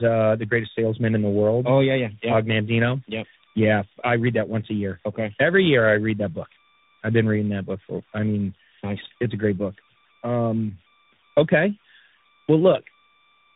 uh, The Greatest Salesman in the World. Oh yeah, yeah, yeah. Og Mandino. Yeah, yeah. I read that once a year. Okay, every year I read that book. I've been reading that book for. I mean, nice. It's a great book. Um, Okay. Well, look,